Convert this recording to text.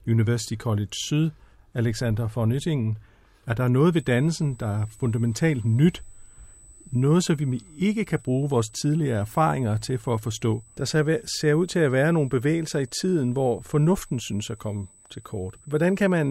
University College Syd, Alexander von Nyttingen, at der er noget ved dannelsen, der er fundamentalt nyt, noget, så vi ikke kan bruge vores tidligere erfaringer til for at forstå. Der ser ud til at være nogle bevægelser i tiden, hvor fornuften synes at komme til kort. Hvordan kan man